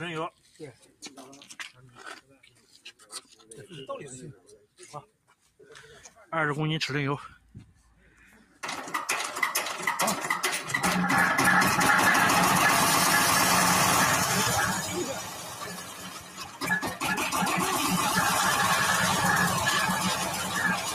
轮油。对。道理是好，二十公斤齿轮油。